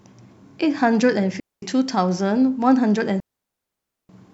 eight hundred and two thousand One Hundred and